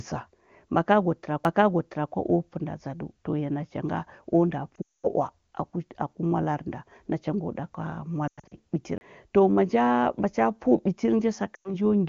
dəza maka gwa təra kwa o pənɗa ɗzaɗəu to ya nachanga o nɗa pəu va-va aku mwalari nɗa, nachangəo daka mwalari nɗa bitir to manja mmacha pəu biti əngə ja skanga njo